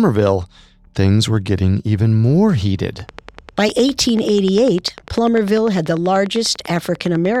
Plumerville, things were getting even more heated. By 1888, Plumerville had the largest African American